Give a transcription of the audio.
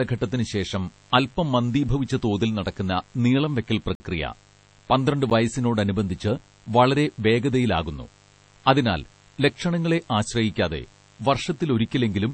ശേഷം അൽപം മന്ദീഭവിച്ച തോതിൽ നടക്കുന്ന നീളംവെയ്ക്കൽ പ്രക്രിയ പന്ത്രണ്ടു വയസ്സിനോടനുബന്ധിച്ച് വളരെ വേഗതയിലാകുന്നു അതിനാൽ ലക്ഷണങ്ങളെ ആശ്രയിക്കാതെ വർഷത്തിലൊരിക്കലെങ്കിലും